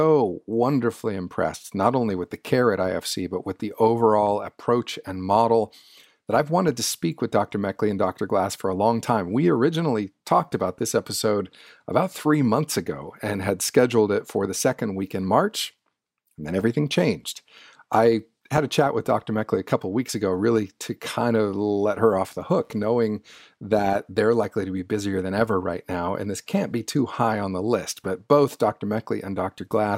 so wonderfully impressed, not only with the care at IFC, but with the overall approach and model that I've wanted to speak with Dr. Mechley and Dr. Glass for a long time. We originally talked about this episode about three months ago and had scheduled it for the second week in March, and then everything changed. I had a chat with Dr. Mechley a couple weeks ago, really to kind of let her off the hook, knowing that they're likely to be busier than ever right now, and this can't be too high on the list. But both Dr. Mechley and Dr. Glass